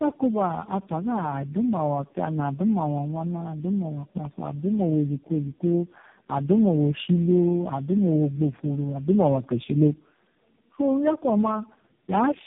takuba atwa aduma ule plana aduma we wana aduma we hpasu a duma ule e zhi lewo aduma we aeshilo, aduma uwe gbotoro aduma aka eshilo gobibizhe leuba maa yashɛ